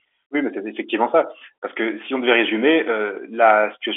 mais c'est effectivement ça. Parce que si on devait résumer, euh, la situation